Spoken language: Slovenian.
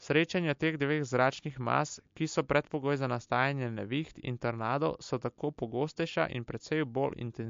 Srečanja teh dveh zračnih mas, ki so predpogoj za nastajanje neviht in tornadov, so tako pogostejša in precej bolj